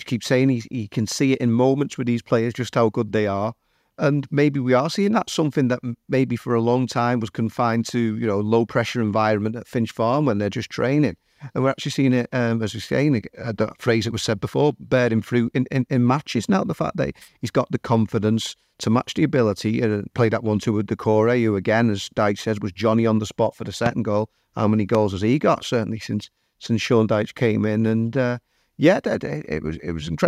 keeps saying he, he can see it in moments with these players just how good they are. And maybe we are seeing that something that maybe for a long time was confined to you know low pressure environment at Finch Farm when they're just training, and we're actually seeing it um, as we're saying uh, that phrase that was said before bearing fruit in, in, in matches now. The fact that he's got the confidence to match the ability and uh, play that one two with Decore, who again, as Dyche says, was Johnny on the spot for the second goal. How many goals has he got? Certainly since since Sean Dyche came in, and uh, yeah, that, it was it was incredible.